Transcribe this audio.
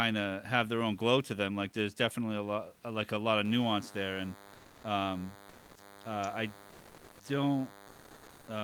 kind of have their own glow to them. Like there's definitely a lot uh, like a lot of nuance there, and um, uh, I don't um,